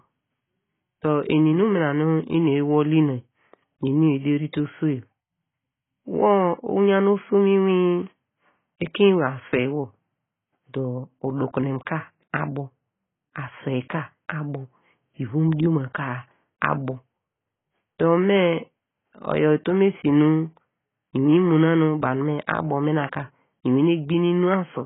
dor eni nu mina nu eni eyi wol yina eni yor eyi deri te oso yor, uyan oso mu lnwin ekein ewey aswei wor dor uduknem ka abo, aswei ka abo, lvom dioria ka abo der me. oyor utum lnum esi nu lnwin imo na nu baw nu me abo nu mina ka. mi wane gbi nu lnu asu